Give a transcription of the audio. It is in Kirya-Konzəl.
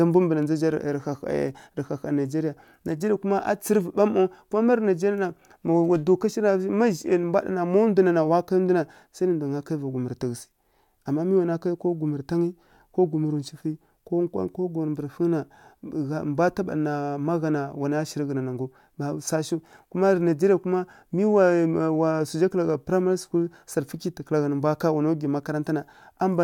mbu mbǝ na dza zǝ rǝ hahai nigeria rǝ hahai nigeria. Nigeria kuma a tsǝrǝvǝ ɓa maw, kuma marǝ nigeria na wa doka shi, má zhai mbwa ɗana, má ndwana wa kai ndu na, sai nǝ ndwanga kai va gumǝrǝ tǝghǝsǝ. Amma mi wana kai ko gumǝrǝ tangǝ ko gumǝrǝ ncufǝ, ko gumǝrǝ mbǝrǝfǝngǝ na, mbwa taɓa ɗana, má gha na wana shirǝ ghǝnanangaw, swa shiw. Kuma rǝ nigeria kuma, mi wa na wa swu zha kǝla gha primary school substitude nǝ mbwa ká, wana ugyi makaranta na, a mban